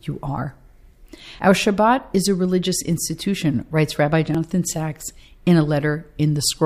you are. Our Shabbat is a religious institution, writes Rabbi Jonathan Sacks in a letter in the